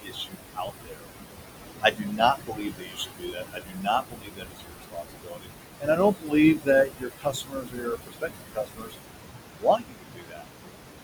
issue out there. I do not believe that you should do that. I do not believe that is your responsibility. And I don't believe that your customers or your prospective customers want you to do that.